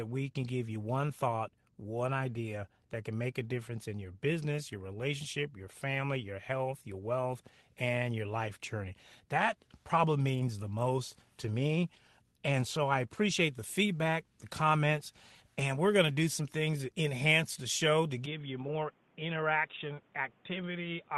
we can give you one thought, one idea, that can make a difference in your business, your relationship, your family, your health, your wealth, and your life journey. That probably means the most to me. And so I appreciate the feedback, the comments, and we're going to do some things to enhance the show to give you more interaction, activity,